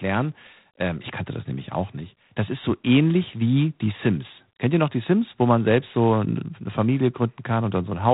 erklären, ähm, ich kannte das nämlich auch nicht. Das ist so ähnlich wie die Sims. Kennt ihr noch die Sims, wo man selbst so eine Familie gründen kann und dann so ein